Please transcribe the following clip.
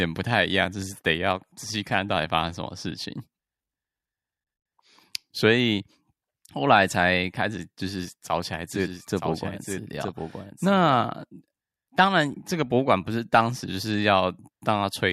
点不太一样，就是得要仔细看到底发生什么事情。所以后来才开始就是找起来这这博物馆的资料。那当然，这个博物馆不是当时就是要让他催